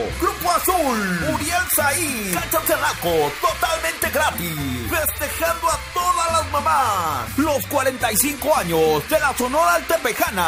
Grupo Azul, Uriel Saí, Cancha Totalmente gratis. Festejando a mamá, los 45 años de la Sonora Altepejana,